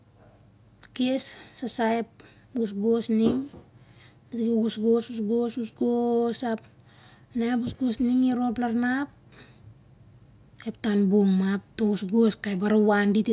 kes sasai ep gosgos ning diki gosgos gosgos gosgos ap na ep gosgos ning irop larna ap ep tan bong ma to gosgos kai barwan dit